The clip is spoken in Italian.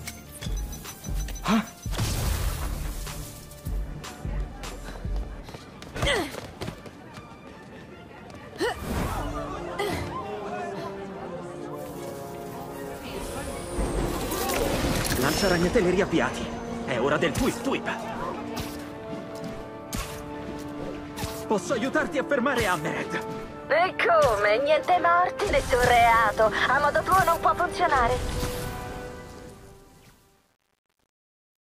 Lancia ragnatele riavviati. È ora del twist whip. Posso aiutarti a fermare Hammerhead! E come? Niente morti, tuo reato! A modo tuo non può funzionare! Felicia,